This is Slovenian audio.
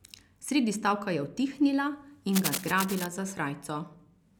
Sredi stavka je utihnila in ga zgrabila za srajco.